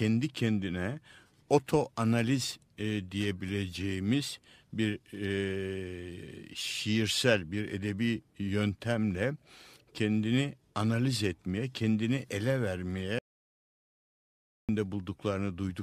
kendi kendine otoanaliz e, diyebileceğimiz bir e, şiirsel bir edebi yöntemle kendini analiz etmeye, kendini ele vermeye, içinde bulduklarını,